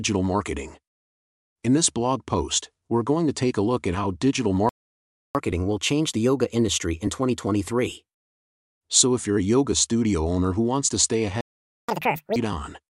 digital marketing. In this blog post, we're going to take a look at how digital marketing will change the yoga industry in 2023. So if you're a yoga studio owner who wants to stay ahead of the curve, read on.